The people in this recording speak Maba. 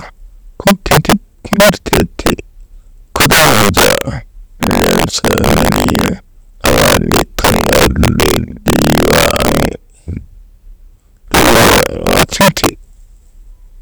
kok ketip kimbirtee ti, kodon̰in jaa n̰amsaa meniinu, wagin kaŋ yak lel ti wani